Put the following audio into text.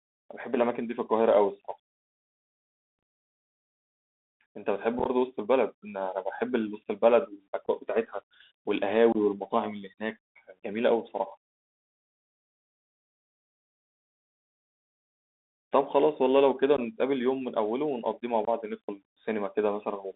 بحب الأماكن دي في القاهرة قوي الصراحة أنت بتحب برضه وسط البلد أنا أنا بحب وسط البلد والأجواء بتاعتها والقهاوي والمطاعم اللي هناك جميلة قوي بصراحة طب خلاص والله لو كده نتقابل يوم من أوله ونقضيه مع بعض ندخل السينما كده مثلا ونروح